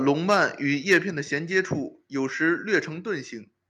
笼蔓与叶片的衔接处有时略呈盾形。